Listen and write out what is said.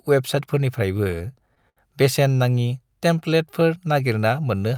वेबसाइटफोरनिफ्रायबो बेसेन-नाङि टेम्पलेटफोर नागिरना मोननो